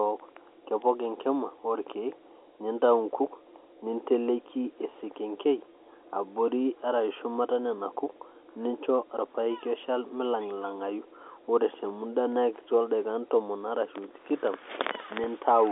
,kepok inkima olkeek, nintua inkuk ninteleki esekenkei abori arashu metonya nena kuuk nincho orpaeki oshal meilang'ulangayu, ore sii te muda naa ekiti ooldakikani tomon arashu tikitam nitau